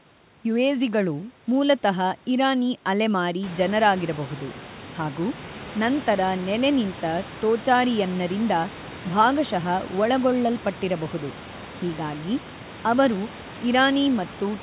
ಯುಯೆಝಿಗಳು ಮೂಲತಃ ಇರಾನಿ ಅಲೆಮಾರಿ ಜನರಾಗಿರಬಹುದು ಹಾಗೂ ನಂತರ ನೆಲೆನಿಂತ ಟೋಚಾರಿಯನ್ನರಿಂದ ಭಾಗಶಃ ಒಳಗೊಳ್ಳಲ್ಪಟ್ಟಿರಬಹುದು, ಹೀಗಾಗಿ ಅವರು ಇರಾನಿ ಮತ್ತು